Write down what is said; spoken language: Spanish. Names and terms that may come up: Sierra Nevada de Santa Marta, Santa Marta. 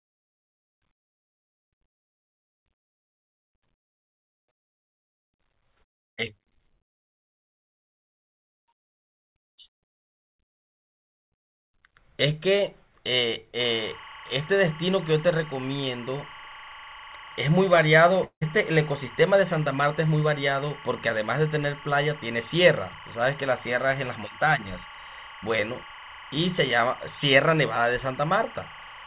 Es, es que eh, eh, este destino que yo te recomiendo es muy variado. Este, el ecosistema de Santa Marta es muy variado porque además de tener playa, tiene sierra. Tú sabes que la sierra es en las montañas. Bueno, y se llama Sierra Nevada de Santa Marta. Hay